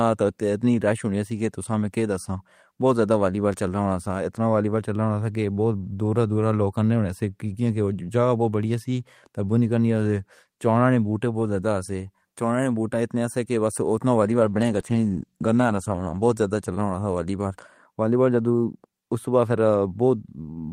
اتنی بھیڑ ہو گئی تاں سمجھ گئے۔ بہت زیادہ والی بار چل رہا تھا۔ اتنا والی بار چلݨ لگا کہ بہت دور دور لوٹݨ سے کیونکہ جگہ بہت وڈی سی۔ تے چوراں نے بوٹے بہت زیادہ سے چوراں نے بوٹے اِتنے ایسے کہ والی بار بنے۔ کچے گنے تے بہت زیادہ چلݨ والی بار۔ اُس بعد بہت